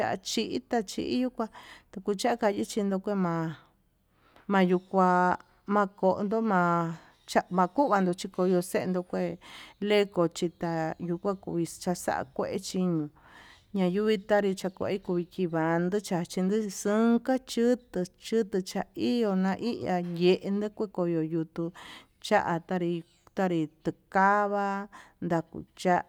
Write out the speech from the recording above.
ikichachí itachiyu kuá kuchai kuchake ma'a, mayukua makondo ma'a xamakuya chikondo xendo kué leko chita yukuxei chiku kaxa'a kuechin ñayuvi tanri chakuai kuu vandó chaxindono xonko chutu chutu chaiho na'a iha yendo kakuu yuyuku chatanri tanri kukava'a ndakucha